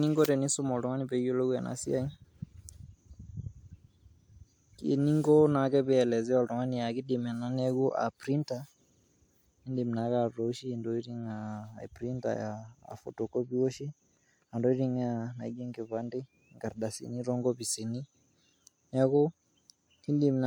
eninko tenisum oltungani peyiolou ena siai , eninko naake pielezea oltungani akiti amu ore ena naa printer ,indim naake atooshie ntokitin naijo enkipande, inkadasini toonkopisini . niaku indim